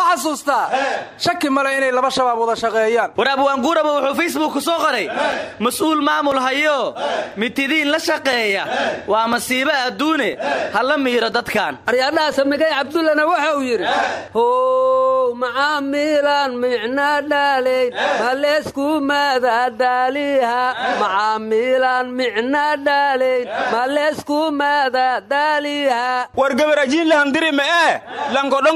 xasuustaa shaki male inay laba shabaab wada shaqeeyaan war abwaanguuraba wuxuu facebookku soo qoray mas maamul hayo mitidiin la shaqeeya waa masiibo adduune ha la miiro dadkan aryaadhaha samigay cabdullana waxa uu yidhi how macaamiilaan micna dhaalayn maleeskumadadaaliha macaamiilaan micna dhaalayn maleeskumadadaaliha wargabarajiinlahandiri ma'ee lankodhanko